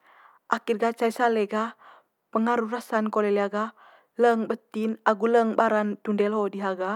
Akhir gah cai sale gah pengaru rasa'n kole liha gah leng beti'n agu leng bara'n tundel ho diha gah,